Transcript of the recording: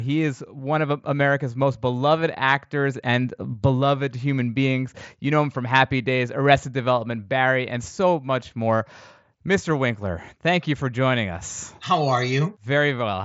He is one of America's most beloved actors and beloved human beings. You know him from Happy Days, Arrested Development, Barry, and so much more. Mr. Winkler, thank you for joining us. How are you? Very well.